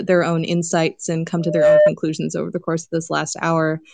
their own insights and come to their own conclusions over the course of this last hour.